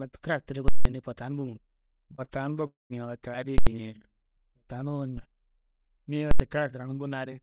kraro tide gul jaane kottanum mugin, kottanumbo gonimia wote adi- ye diye niye wote kra kranum bo nadin,